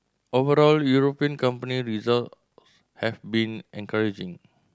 overall European company result have been encouraging